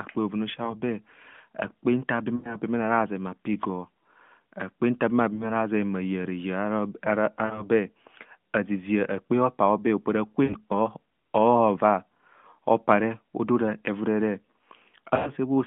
akpe bhoven aosi aobe, akpe nta abemene abemene ara bhaʒeng bhapa igor. Akpe nta abemene abemene ara bhaʒen bha ya reya ara obe. Azizia akpe hopa aobe opora kwen or hoova. Hopa re odo ara evurere. Asese bha